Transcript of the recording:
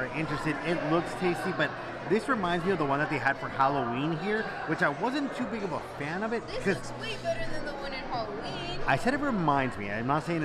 interested. It looks tasty, but this reminds me of the one that they had for Halloween here, which I wasn't too big of a fan of it. This looks way better than the one in Halloween. I said it reminds me. I'm not saying